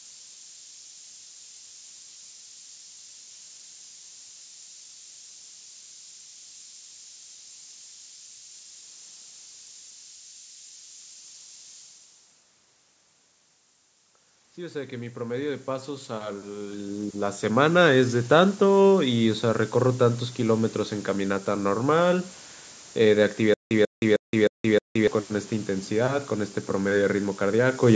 Sí, o sea que mi promedio de pasos a la semana es de tanto y, o sea, recorro tantos kilómetros en caminata normal eh, de actividad con esta intensidad, con este promedio de ritmo cardíaco y